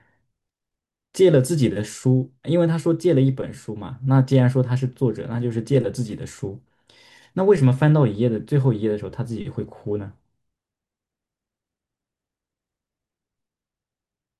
借了自己的书？因为她说借了一本书嘛，那既然说她是作者，那就是借了自己的书，那为什么翻到一页的最后一页的时候，她自己会哭呢？